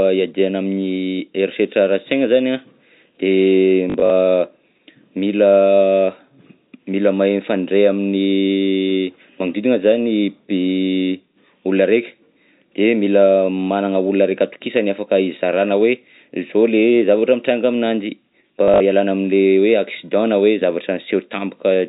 iadiana amin'ny herisetra ara-tsaigna zany an, de mba mila, mila mahay mifandray amin'ny magnodidina zany i olona raika, de mila managna olona raika atokisany afaka izarana hoe zao le zavatra mitranga aminanjy, mba ialana am'le hoe accident na hoe zavatra miseho tampoka